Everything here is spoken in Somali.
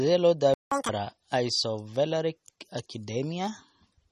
Sidee loo daweyn karaa isovaleriic acidemia?